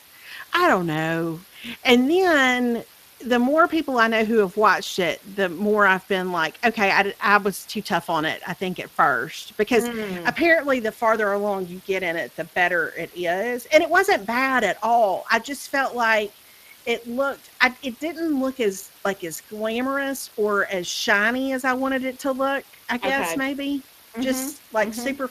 I don't know, and then the more people I know who have watched it, the more I've been like, okay, I, I was too tough on it, I think, at first, because mm. apparently the farther along you get in it, the better it is. And it wasn't bad at all. I just felt like it looked I, it didn't look as like as glamorous or as shiny as I wanted it to look, I guess okay. maybe. Mm-hmm. Just like mm-hmm.